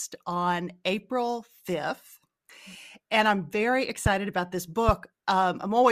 on April 5th. And I'm very excited about this book. Um, I'm always